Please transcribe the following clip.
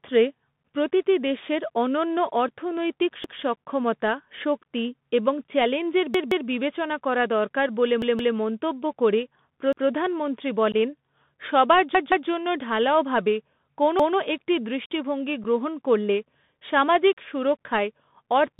প্রতিটি দেশের অনন্য অর্থনৈতিক সক্ষমতা, শক্তি এবং চ্যালেঞ্জের বিবেচনা করা দরকার বলে মন্তব্য করে প্রধানমন্ত্রী বলেন, সবার জন্য ঢালাওভাবে কোনো একটি দৃষ্টিভঙ্গি গ্রহণ করলে, সামাজিক সুরক্ষায় অর্থের